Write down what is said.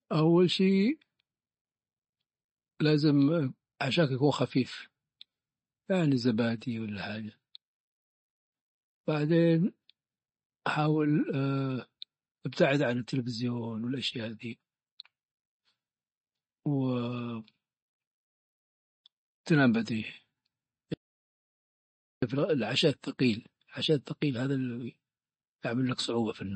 أول شي لازم العشاء يكون خفيف، يعني زبادي والا حاجة، بعدين، حاول ابتعد عن التلفزيون والاشياء هذي وتنام بدري. في العشاء، العشاء الثقيل هواللي يسبب لك مشكلة في